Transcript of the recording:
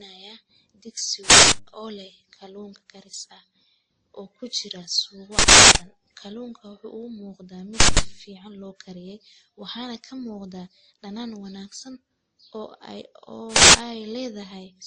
digsi weyn o leh kalunka kariska ah,o kujiraa suugo cansan, kalunka wuxuu u muqdaa miid sifican lo kariye, waxana kamuqda danan wanagsan,o ee ledahay